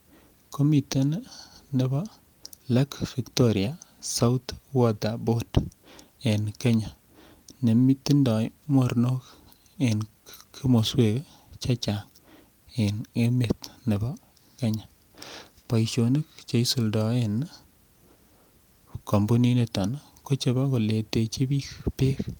komiten nebo[ca] lake Victoria south water board en Kenya nemiten netindo moronok en komoswek Chechang en emet nebo Kenya. Boishonik cheisuldoen kompunit niton nii ko chebo koletechi bik beek